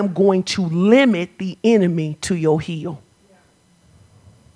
am going to limit the enemy to your heel.